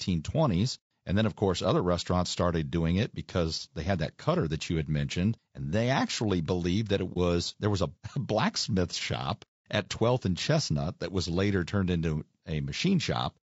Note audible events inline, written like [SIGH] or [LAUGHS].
1920s. And then, of course, other restaurants started doing it because they had that cutter that you had mentioned, and they actually believed that it was there was a [LAUGHS] blacksmith shop at 12th and Chestnut that was later turned into a machine shop.